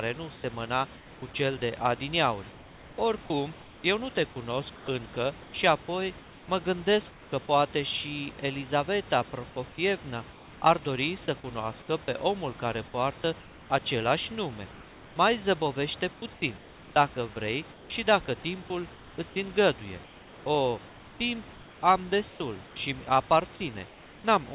nu semăna cu cel de adineauri. Oricum, eu nu te cunosc încă și apoi Mă gândesc că poate și Elizaveta Prokofievna ar dori să cunoască pe omul care poartă același nume. Mai zăbovește puțin, dacă vrei și dacă timpul îți îngăduie. O, timp am destul și mi aparține, n-am